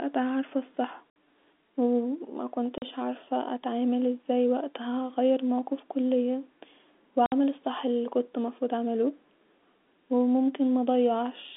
واقتها عارفه الصح-ومكنتش عارفه اتعامل ازاي واقتها هغير الموقف كليا-واعمل الصح الي كنت مفروض اعملو-وممكن مضيعش